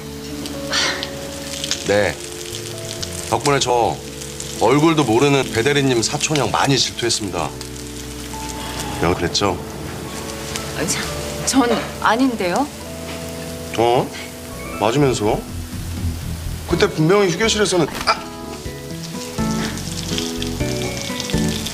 네. 덕분에 저 얼굴도 모르는 배대리님 사촌 형 많이 질투했습니다. 여은 그랬죠? 아, 전 아닌데요. 어? 맞으면서? 그때 분명히 휴게실에서는 아!